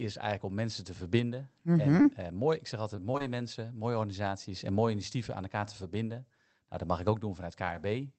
is eigenlijk om mensen te verbinden. Mm En mooi, ik zeg altijd mooie mensen, mooie organisaties en mooie initiatieven aan elkaar te verbinden. Nou, dat mag ik ook doen vanuit KRB. Het